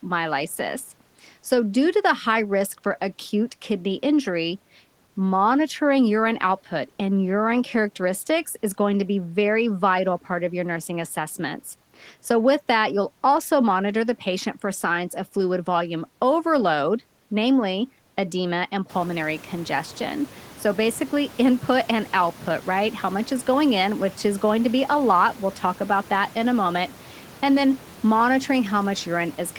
rhabdomyolysis? So, due to the high risk for acute kidney injury, monitoring urine output and urine characteristics is going to be very vital part of your nursing assessments. So with that, you'll also monitor the patient for signs of fluid volume overload, namely edema and pulmonary congestion. So basically input and output, right? How much is going in, which is going to be a lot. We'll talk about that in a moment. And then monitoring how much urine is